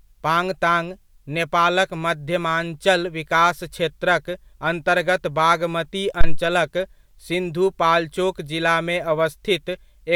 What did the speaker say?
पाङताङ, नेपालक मध्यमाञ्चल विकास क्षेत्रक अन्तर्गत बागमती अञ्चलक सिन्धुपाल्चोक जिलामे अवस्थित